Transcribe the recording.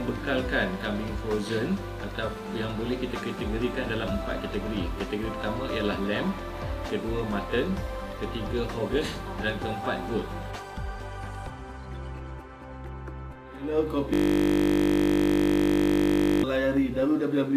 membekalkan kambing frozen atau yang boleh kita kategorikan dalam empat kategori. Kategori pertama ialah lamb, kedua mutton, ketiga hogs dan keempat goat. Hello Kopi melayari